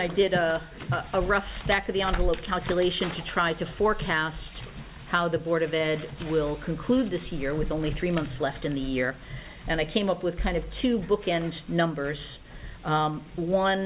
I did a, a- a rough back of the envelope calculation to try to forecast how the Board of Ed will conclude this year with only three months left in the year. And I came up with kind of two bookend numbers um, One